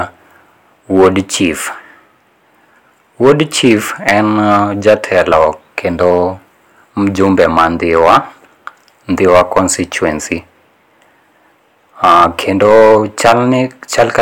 wuod chief, wuod chief en jatelo kendo mjumbe ma dhiwa, dhiwa constituency kendo chal ni chal ka